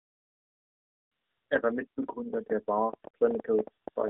Er war Mitbegründer der "Bath Clinical Society".